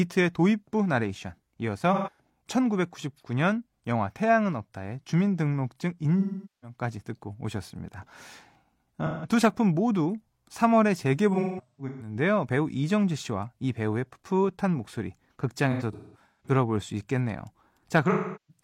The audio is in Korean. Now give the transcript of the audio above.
비트의 도입부 나레이션. 이어서 1999년 영화 태양은 없다의 주민등록증 인증 장면까지 듣고 오셨습니다. 아, 두 작품 모두 3월에 재개봉을 앞두고 있는데요. 배우 이정재 씨와 이 배우의 풋풋한 목소리 극장에서도 들어볼 수 있겠네요. 자,